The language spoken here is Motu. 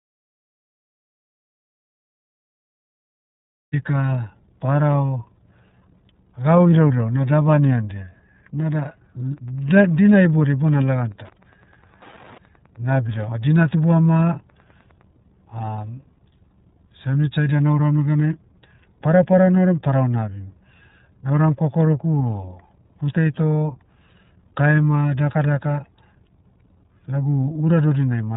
milika, parao, gau idaudau na daba anian dia. Nada, l- da- dina iboudiai bona lagan ta, na abiadiava. Ah dina tubua ma, sandwich haida nauram neganai, parao parao nauram parao na abim. Nauram kokoroku o, puteito, kaema daka daka, lagu ura dodinai ma